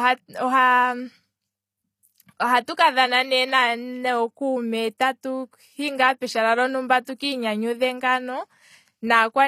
ohaa, ohatu kadhana ne nokuume peshala limwe nookume kandje tu kiinyanyudhe ngaano